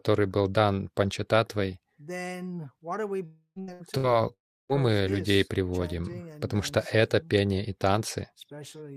который был дан Панчататвой, то мы людей приводим? Потому что это пение и танцы,